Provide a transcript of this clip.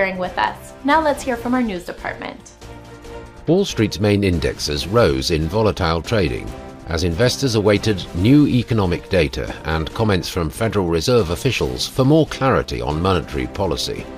with us. Now let's hear from our news department. Wall Street's main indexes rose in volatile trading as investors awaited new economic data and comments from Federal Reserve officials for more clarity on monetary policy.